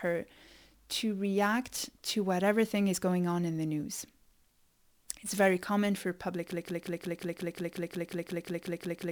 her to react to whatever thing is going on in the news. It's very common for public